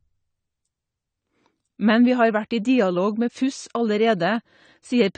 Men vi har vært i dialog med Fuzz allerede, sier